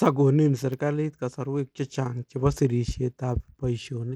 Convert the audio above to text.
sakoni serikalit kasarwek che chang chebo serisietab boisionik